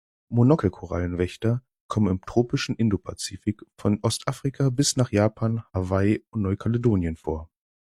Monokel-Korallenwächter kommen im tropischen Indopazifik, von Ostafrika bis nach Japan, Hawaii und Neukaledonien vor.